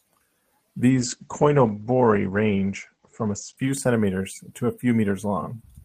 These "koinobori" range from a few centimetres to a few metres long.